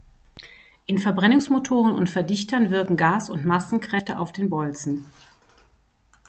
In Verbrennungsmotoren und Verdichtern wirken Gas- und Massenkräfte auf den Bolzen.